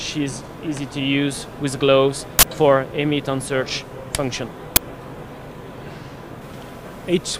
which is easy to use with gloves for emit and search function. It